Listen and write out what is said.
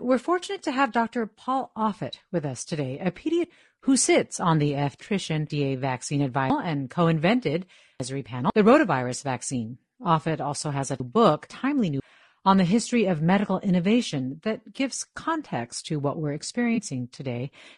we're fortunate to have Dr. Paul Offit with us today, a pediatrician who sits on the FDA vaccine advisory panel and co invented the rotavirus vaccine. Offit also has a timely new book on the history of medical innovation that gives context to what we're experiencing today.